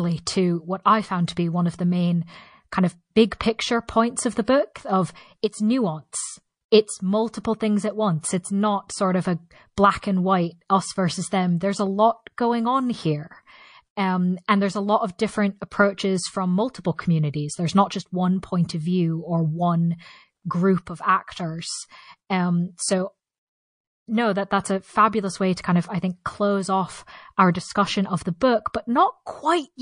to what I found to be one of the main kind of big picture points of the book of its nuance it's multiple things at once. It's not sort of a black and white us versus them. There's a lot going on here. Um, and there's a lot of different approaches from multiple communities. There's not just one point of view or one group of actors. Um, so, no, that that's a fabulous way to kind of I think close off our discussion of the book, but not quite